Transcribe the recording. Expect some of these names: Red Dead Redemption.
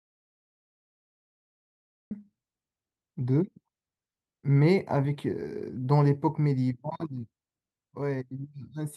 deux mais avec, euh, dans l'époque médiévale, ouais, un